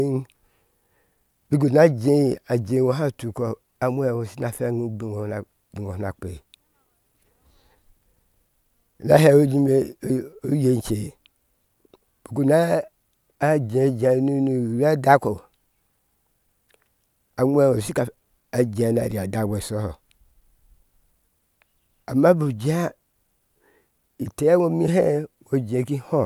domin bik na jea ajee ŋo haŋ ubiŋ una kpei naha yiki ime ence ku neha ajea ajea jea niuri a dak a wheŋo shika jei nuari adako shoho amma bik jea inteŋo mi héé u jee ki hɔɔ